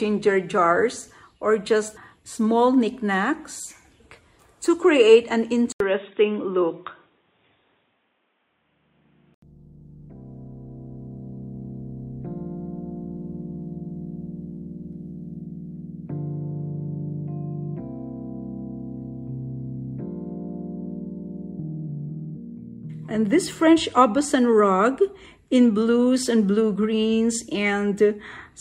ginger jars or just small knickknacks to create an interesting look. And this French Aubusson rug in blues and blue greens and